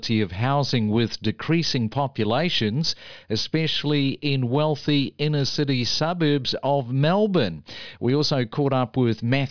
of housing with decreasing populations, especially in wealthy inner city suburbs of Melbourne. We also caught up with Matthew